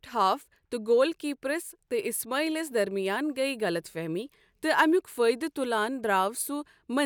half تہٕ goal کیٖپرَس تہٕ اِسماعیلس درمِیان گٔیہٕ غَلط فہمی، تہٕ اَمیُک فٲیدٕ تُلان درٛاو سُہ